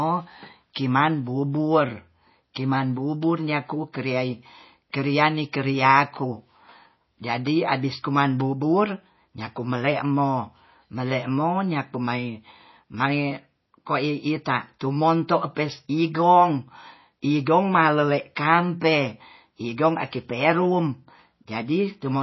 kiman bubur, kiman bubur nyaku keriai keriani-kerianku jadi abiskuman bubur nyaku mele. mo, nyaku mele. mo nyaku mai mai koi ita tumonto pes igong, igong malele kampe igong aki perum jadi tumonto